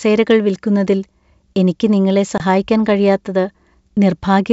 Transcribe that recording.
കസേരകൾ വിൽക്കുന്നതിൽ എനിക്ക് നിങ്ങളെ സഹായിക്കാൻ കഴിയാത്തത് നിർഭാഗ്യകരമാണ്.